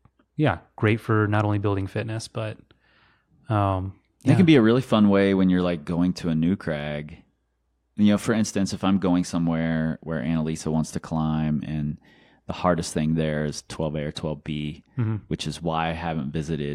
yeah, great for not only building fitness, but, um, yeah. it can be a really fun way when you're like going to a new crag you know, for instance, if I'm going somewhere where Annalisa wants to climb and the hardest thing there is 12A or 12B, mm-hmm. which is why I haven't visited